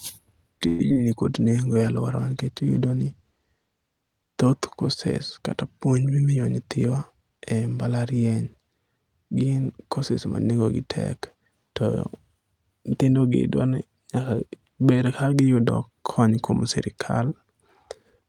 Tijni nikod nengo e aluorawa nikech iyudo ni thoth courses kata puonj ma imiyo nyithiwa e mbalariany gin courses ma nengogi tek to nyithindogi dwa ni ber kagiyudo kony koa kuom sirkal